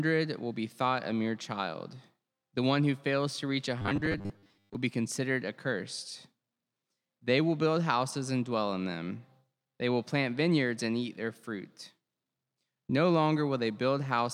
hundred will be thought a mere child. The one who fails to reach a hundred will be considered accursed. They will build houses and dwell in them. They will plant vineyards and eat their fruit. No longer will they build houses